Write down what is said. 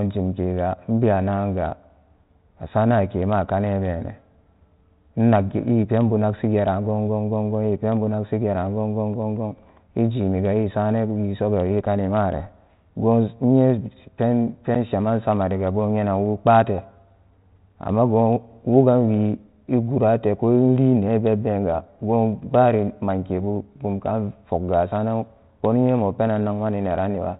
jimkega inbe’ aya naganga asaranan ake ma kani bene innaggi e penbu nagshi geran gong gong gong gong e penbu nagshi geran gong gong gong gong ejimiga esaranan wisoga wikani mare gonzu-innye ju pen-pensheman samariga goyenanwu lepaate amma go wugan wi egurate ko inli ne bebbega gon buri mankebu bumka pogga sasaranan boni nyeboo penden nagmani neranniwa.